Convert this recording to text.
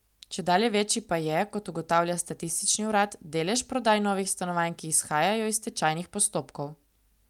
Čedalje večji pa je, kot ugotavlja statistični urad, delež prodaj novih stanovanj, ki izhajajo iz stečajnih postopkov.